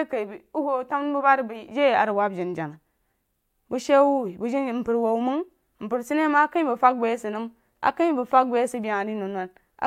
kai bəi wuh wuo tanububari bəi jei arib wab janajana bəng shee wuh bəng jana mpər woī wuh məng mpər san nah məng a kah məng fəng bəi a sid a be hah ri nonnon a